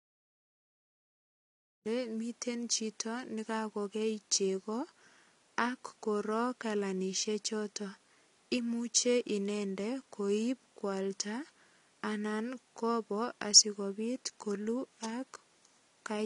kole mite chito nekakokei chego ak korok kalanisiechoto. Imuche inende koip kwalda anan kobo asigopit koluu akaitanyin.